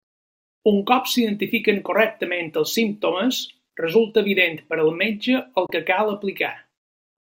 Un cop s'identifiquen correctament els símptomes, resulta evident per al metge el que cal aplicar.